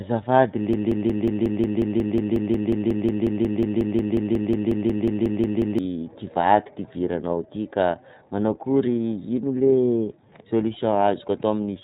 manao fa nenakahy ato moa ka somary simba zay ka tiako amboarina izy, manakory soa hoe ahoana no fomba hiresahatsika, ahoana ny